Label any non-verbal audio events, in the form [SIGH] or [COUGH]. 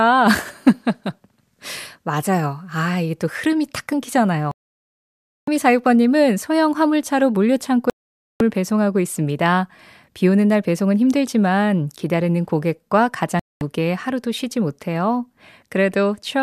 [LAUGHS] 맞아요. 아, 이게 또 흐름이 탁 끊기잖아요. 3246번님은 소형 화물차로 물류창고에서 배송하고 있습니다. 비 오는 날 배송은 힘들지만 기다리는 고객과 가장의 무게에 하루도 쉬지 못해요. 그래도 추억의